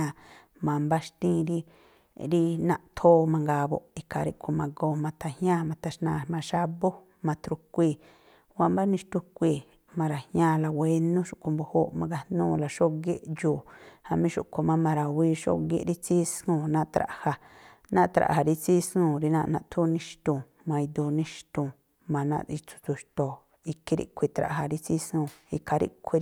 jma̱a mbá xtíín ri rí naꞌthóó mangaa buꞌ, ikhaa ríꞌkhui̱ ma̱goo ma̱tha̱ñáa̱, ma̱tha̱xna̱a jma̱a xábú, ma̱thru̱kuii̱, wámbá nixtukuii̱, ma̱ra̱jñáa̱la wénú xúꞌkhui̱ mbu̱júúꞌ, ma̱ga̱jnúu̱la xógíꞌ eꞌdxuu̱, jamí xúꞌkhui̱ má ma̱rawíí xógíꞌ rí tsíswuu̱n náa̱ꞌ traꞌja̱, náa̱ꞌ traꞌja̱ rí tsíswuu̱n rí náa̱ꞌ naꞌthúún níxtuu̱n, jma̱a iduu níxnuu̱n, jma̱a náa̱ꞌ itsu̱ tsu̱xto̱o̱, ikhí ríꞌkhui̱ traꞌja̱ rí tsíswuu̱, ikhaa ríꞌkhui̱